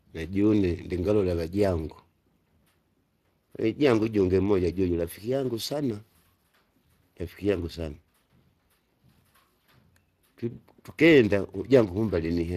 najune ndingalole avajangu, eijangu ujungi moja juju rafiki yangu sana, rafiki yangu sana, twib tukinda ujangu kumbe alinihera